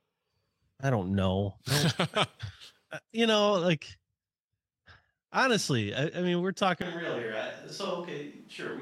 I don't know. you know, like honestly, I, I, mean, we're talking real here. I, so okay, sure, we